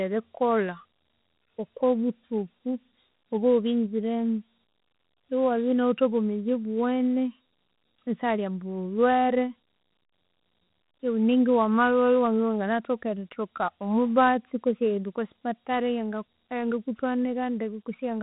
erikolha okobuthuku obwawubyanziremu. Iwabya iwunawithe obwomezi obuwene isihali ambu wulwere, iwu ninga wamalwalha iwabya wanginathoka omubatsi kutse erighenda okosipathara eyanga kuthwanira ndeke kutse eyanga